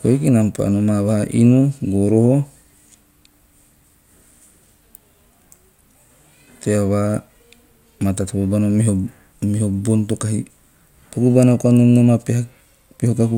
koa o iki nam pa noma koa, goroho tea matatopo bono meho bon to kahi popo bana koa nom nam o peha kaku